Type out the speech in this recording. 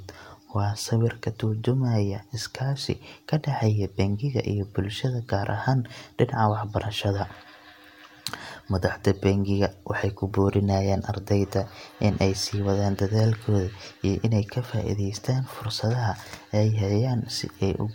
Waa sawir ka tarjumaya iskaashi ka dhexeeya bangiga iyo bulshada, gaar ahaan dhinaca waxbarashada. Madaxda bangiga waxay ku boorinayaan ardayda in ay sii wadaan dadaalkooda iyo inay ka faa’iideystaan fursadaha ay hayaan si ay u